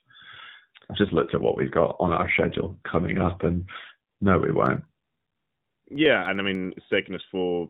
I've just looked at what we've got on our schedule coming up, and no, we won't. Yeah, and I mean, it's taken us four